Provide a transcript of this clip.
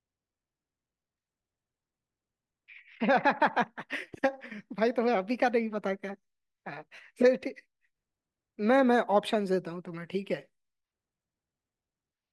भाई तुम्हें अभी का नहीं पता क्या हाँ, चलो ठीक- मैं मैं ऑप्शन देता हूँ तुम्हें ठीक है